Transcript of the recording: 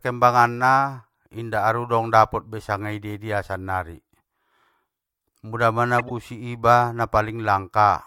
perkembangan na inda aru dong be dapot sanga idia dia be sannari, muda manabusi iba na paling langka,